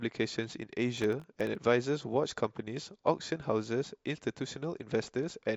publications in Asia and advises watch companies auction houses institutional investors and